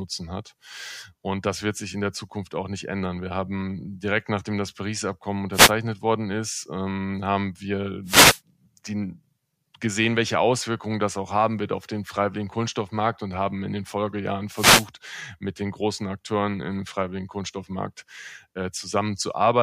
Nutzen hat. Und das wird sich in der Zukunft auch nicht ändern. Wir haben direkt nachdem das Paris-Abkommen unterzeichnet worden ist, ähm, haben wir die gesehen, welche Auswirkungen das auch haben wird auf den freiwilligen Kunststoffmarkt und haben in den Folgejahren versucht, mit den großen Akteuren im freiwilligen Kunststoffmarkt äh, zusammenzuarbeiten,